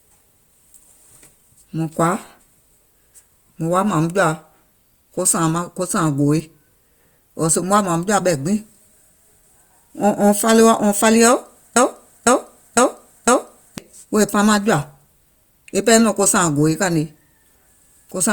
Mùŋ kɔ̀à mùŋ woȧ mȧȧŋ muŋ jɔ̀à ko sààŋ gòòi, ɔ̀ɔ̀ mùŋ woà mȧȧŋ muŋ jɔ̀à koɓɛ̀ gbiŋ, wɔŋ faliɔ̀ wèè paŋ maŋ jɔ̀à e pɛɛ nɔ̀ŋ ko sȧȧŋ gòòi kànìiŋ, ko saaìŋ